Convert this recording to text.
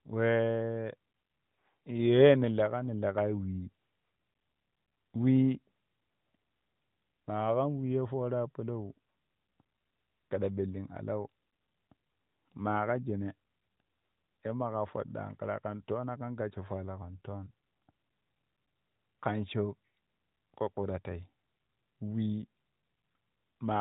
Weeee yee ne leƙa ne leƙai wee, wee maƙa kan weẹ ye foora palau kɛ ta ɓellin alau maa ka jene in maƙa fodɗaan ƙira kɛn roona ken gassho fuula kɛn toon kan sho ƙuƙƙu ta tei wee maa